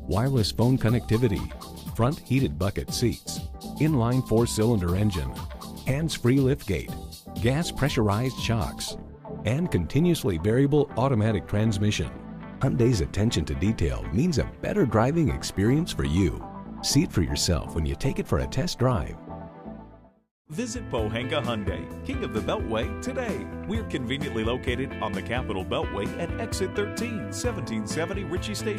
wireless phone connectivity, front heated bucket seats, inline four-cylinder engine, hands-free liftgate, gas pressurized shocks, and continuously variable automatic transmission. Hyundai's attention to detail means a better driving experience for you. See it for yourself when you take it for a test drive. Visit Pohanka Hyundai, King of the Beltway, today. We're conveniently located on the Capital Beltway at exit 13, 1770 Ritchie Station